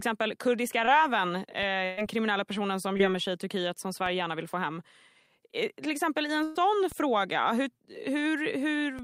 exempel kurdiska räven, eh, den kriminella personen som gömmer sig i Turkiet som Sverige gärna vill få hem. Eh, till exempel i en sån fråga, hur, hur, hur